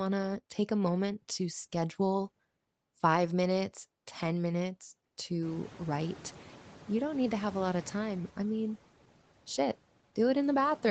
want to take a moment to schedule five minutes, 10 minutes to write. You don't need to have a lot of time. I mean, shit, do it in the bathroom.